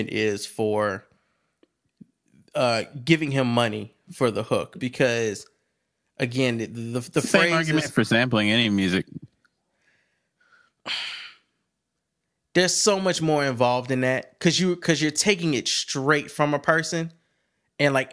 is for uh giving him money for the hook because again, the the, the same argument for sampling any music. There's so much more involved in that because you because you're taking it straight from a person, and like